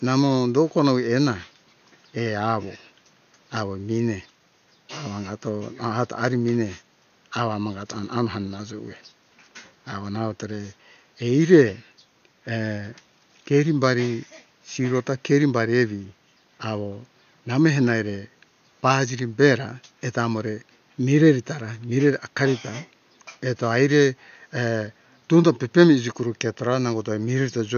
namo dokonoi ena e awo awo mine awa hangato ahato ari mine au amangato am a au jue awo nau tore eire kerimbari sirota kerimbari evi awo namihena eire paziri bera eto amore mireri tara mireri hakari ta eto aire donda pepemi ukuru tetora nangota mire ta